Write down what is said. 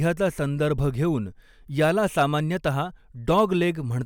गुडघ्याचा संदर्भ घेऊन याला सामान्यतः 'डॉगलेग'